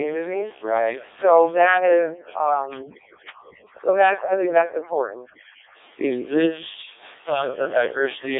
communities. Right. So that is, um, so that's, I think that's important. Is this uh, the diversity